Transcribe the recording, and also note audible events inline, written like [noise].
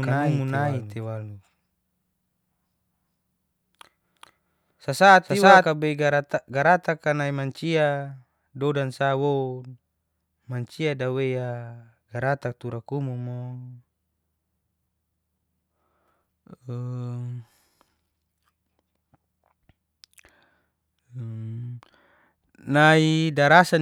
kanumu nai tewalu, sasatiwa kabei garataka nai mancia dodan sa woun mancia dweia garata tura kumu mo. [hesitation] nai darasa